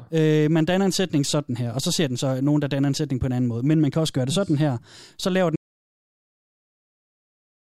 øh, man danner en sætning sådan her, og så ser den så nogen, der danner en sætning på en anden måde, men man kan også gøre det sådan her. Så laver den